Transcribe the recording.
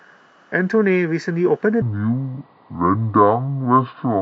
Antone recently opened a new Rendang restaurant